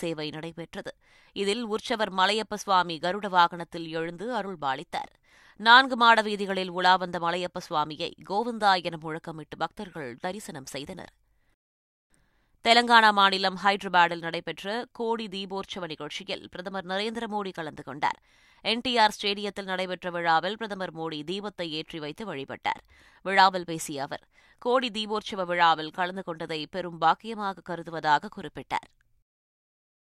சேவை நடைபெற்றது இதில் உற்சவர் மலையப்ப சுவாமி கருட வாகனத்தில் எழுந்து அருள்பாலித்தார் நான்கு மாட வீதிகளில் உலா வந்த மலையப்ப சுவாமியை கோவிந்தா என முழக்கமிட்டு பக்தர்கள் தரிசனம் செய்தனர் தெலங்கானா மாநிலம் ஹைதராபாத்தில் நடைபெற்ற கோடி தீபோற்சவ நிகழ்ச்சியில் பிரதமர் நரேந்திர மோடி கலந்து கொண்டார் என்டிஆர் ஸ்டேடியத்தில் நடைபெற்ற விழாவில் பிரதமர் மோடி தீபத்தை ஏற்றி வைத்து வழிபட்டார் விழாவில் பேசிய அவர் கோடி தீபோற்சவ விழாவில் கலந்து கொண்டதை பெரும் பாக்கியமாக கருதுவதாக குறிப்பிட்டார்